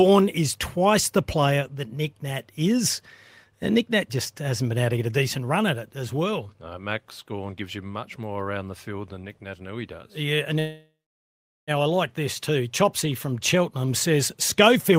Gawn is twice the player that Nick Nat is. And Nick Nat just hasn't been able to get a decent run at it as well. No, Max Gawn gives you much more around the field than Nick Naitanui does. Yeah, and now I like this too. Chopsy from Cheltenham says Schofield